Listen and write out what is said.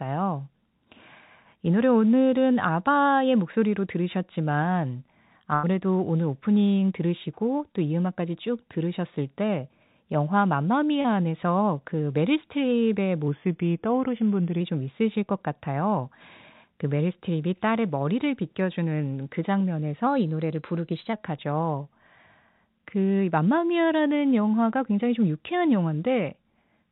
이 노래 오늘은 아바의 목소리로 들으셨지만 아무래도 오늘 오프닝 들으시고 또 이 음악까지 쭉 들으셨을 때 영화 맘마미아 안에서 그 메릴 스트립의 모습이 떠오르신 분들이 좀 있으실 것 같아요. 그 메릴 스트립이 딸의 머리를 빗겨주는 그 장면에서 이 노래를 부르기 시작하죠. 그 맘마미아라는 영화가 굉장히 좀 유쾌한 영화인데